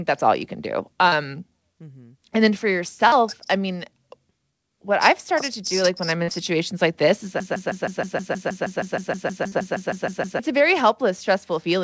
that's all you can do. Um mm-hmm. and then for yourself, I mean, what I've started to do, like when I'm in situations like this, is that, it's a very helpless, stressful feeling